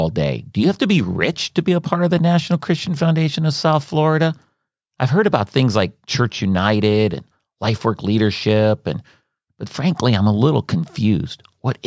all day? Do you have to be rich to be a part of the National Christian Foundation of South Florida? I've heard about things like Church United and LifeWork Leadership, and but frankly, I'm a little confused. What